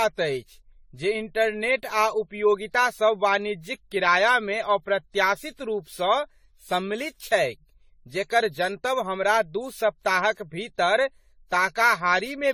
बात अछि जे इंटरनेट आ उपयोगितासभ वाणिज्यिक किरायामे अप्रत्याशित रूपसँ सम्मिलित छैक जेकर जनतब हमरा दू सप्ताहक भीतर ताकाहारीमे